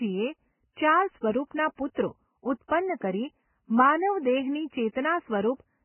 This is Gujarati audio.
ચાર સ્વરૂપના પુત્રો, ઉત્પન્ન કરી, માનવ દેહની ચેતના સ્વરૂપ,